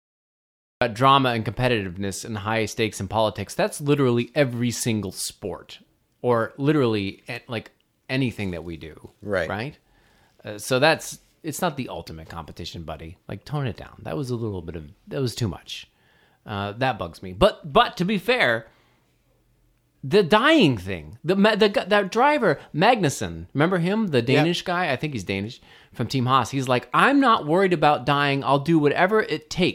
competition got drama and competitiveness and high stakes in politics. That's literally every single sport, or literally eh, like anything that we do. Right. Right. Uh, so that's it's not the ultimate competition, buddy. Like tone it down. That was a little bit of that was too much. Uh, that bugs me. But but to be fair, the dying thing. The, the that driver Magnussen, remember him, the Danish yep. guy? I think he's Danish from Team Haas. He's like, I'm not worried about dying. I'll do whatever it